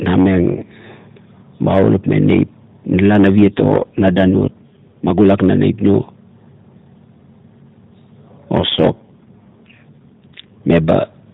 na meng magaulap me neip, na la naiet o na danuot, magulaknang neip nuo o sop me ba